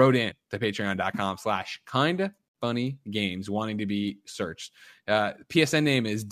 wrote in to patreon.com slash kinda funny games, wanting to be searched. Uh, PSN name is